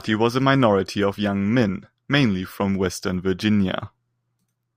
was a minority of young men mainly from western Virginia.